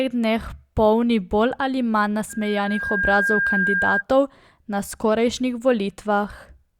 dneh polni bolj ali manj nasmejanih obrazov kandidatov na skorajšnjih volitvah.